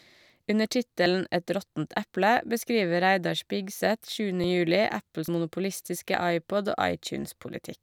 Under tittelen "Et råttent eple" beskriver Reidar Spigseth 7.juli Apples monopolistiske iPod- og iTunes-politikk.